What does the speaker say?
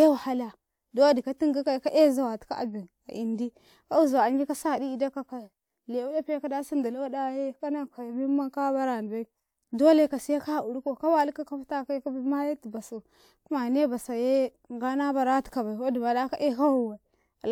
wahala dowodi ka tingikaye ka ae zawatika a ben a indi ka eu zawa yanye ka saɗi idotika ka lewi dafe kada sandata waɗaye kananka memman ka waluka ka fatakaye kamayetu basau ka nayene basaye nga na baratika bai wadi ma da eka wowai